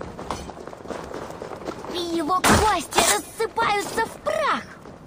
его кости рассыпаются в прах.